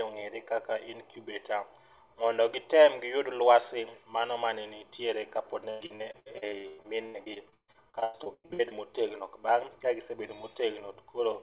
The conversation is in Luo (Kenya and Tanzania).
ongere kaka incubator mondo gitem giyud lwasi mano maneni tiere kapod ne gin ei mine gi kasto gibed motegno. Bang' ka gisebedo motegno to